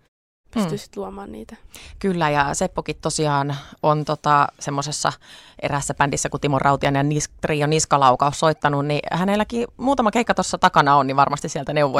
pystyisit mm. luomaan niitä. Kyllä, ja Seppokin tosiaan on tota, semmoisessa erässä bändissä, kun Timo Rautian ja nis- Trio Niskalaukaus soittanut, niin hänelläkin muutama keikka tuossa takana on, niin varmasti sieltä neuvoja